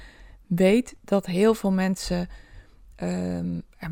weet dat heel veel mensen ehm, ermee